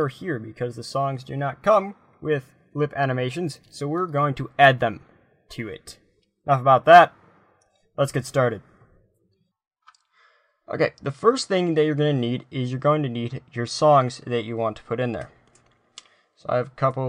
are here, because the songs do not come with lip animations, so we're going to add them to it. Enough about that. Let's get started. Okay, the first thing that you're going to need is you're going to need your songs that you want to put in there. So I have a couple